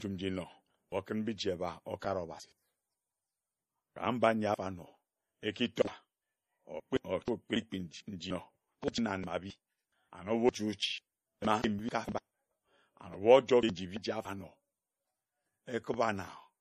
njum njinor okin niji eba okare obasi ka mba nyi abanor anob ochi na mbika aba areh ojoer nji waer abanor ekiba na